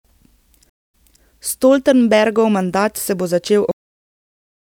Stoltenbergov mandat se bo začel